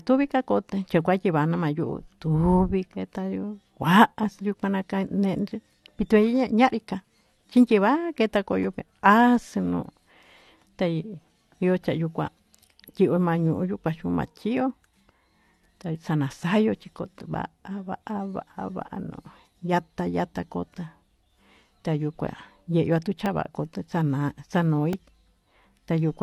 tomii ka'a kota yukuaí yivana nayo'o tuu vii eta yo'ó, nguaxhi tuna'a kandete ituu ñoo ñavii ka'a chincheva keta koyo haxinuu té yuu chiyo kuá, yio vañuñu kachún vachió naxanaxayo chí kotuu va'a vá vanoi yata yata kotá tayukuá tayuu tuchava kotó xana xanoí, tayio